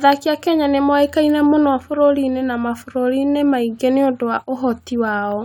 Athaki a Kenya nĩ moĩkaine mũno bũrũri-inĩ na mabũrũri-inĩ mangĩ nĩ ũndũ wa ũhoti wao.